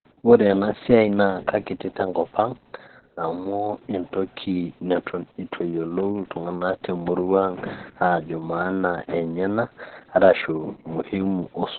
ore ena siai na kekiti tenkop ang amu entoki neton eitu eyiolou iltunganak temurua ang' aajo maana enye ena. arashu, muhimu